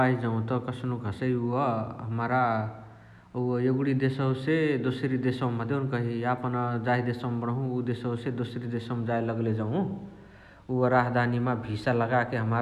जौत कस्नुक हसइ उअ हमरा उअ एगुणी देशवसे दोसारी देशवमा देउनकही यापन जाही देशवा मा बणहु उ देशवसे दोसारी देशवमा जाए लगले जौ उअ राहदानिमा भिसा लेगाके हमार